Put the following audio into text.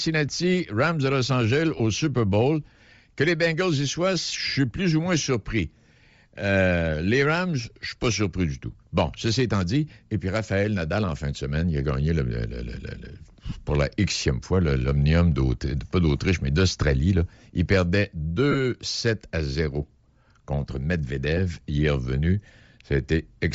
Cincinnati, Rams de Los Angeles au Super Bowl, que les Bengals y soient, je suis plus ou moins surpris. les Rams, je suis pas surpris du tout. Bon, ceci étant dit, et puis Raphaël Nadal, en fin de semaine, il a gagné le pour la xème fois, l'Omnium, pas d'Autriche, mais d'Australie, il perdait 2-7 à 0 contre Medvedev. hier venu. revenu. Ça a été